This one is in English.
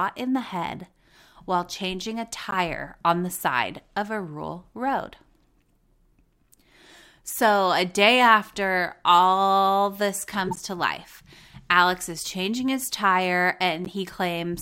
in the head while changing a tire on the side of a rural road. So, a day after all this comes to life, Alex is changing his tire and he claims